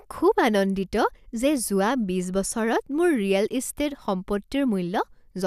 খুব আনন্দিত যে যোৱা বিচ বছৰত মোৰ ৰিয়েল ইষ্টেট সম্পত্তিৰ মূল্য